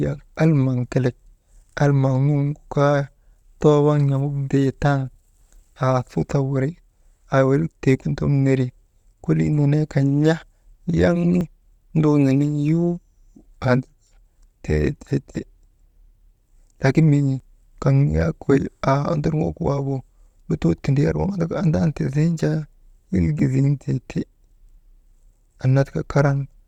yak almaŋ kelek almaŋ nuŋgu kaa too waŋ n̰amuk deetaŋ aasuta wuri, «Hesitation» kolii nenee kan n̰a waŋ nu nduunenen ju hor tiitee ti, laakin mii kaŋ yak wey aa ondorŋok waagu, tii tindriyar waŋ andaka andaanu ti ziinu jaa, hilgi ziŋtee ti annaa tik karan